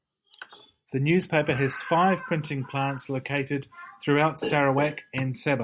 The newspaper has five printing plants located throughout Sarawak and Sabah.